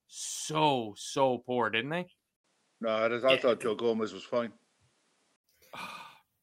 so so poor didn't they no i, just, I yeah. thought joe gomez was fine